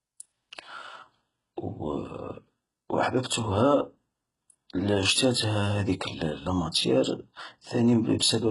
و و أحببتها شتاتها هذيك ال لا ماتيير ثاني بسبب